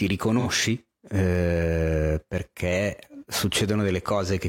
ti riconosci eh, perché succedono delle cose che